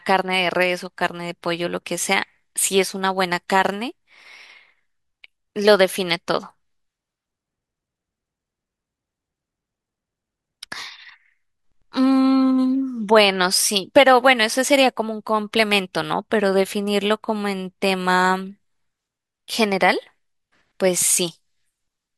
carne de res o carne de pollo, lo que sea, si es una buena carne, lo define todo. Mm, bueno, sí, pero bueno, eso sería como un complemento, ¿no? Pero definirlo como en tema general, pues sí.